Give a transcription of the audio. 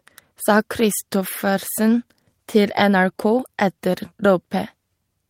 sa Kristoffersen til NRK etter løpet.